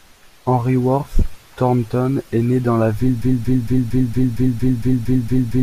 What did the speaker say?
Henry Worth Thornton est né le dans la ville